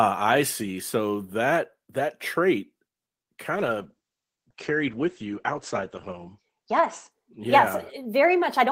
I see. So that that trait kind of carried with you outside the home. Yes. Yeah. Yes, very much. I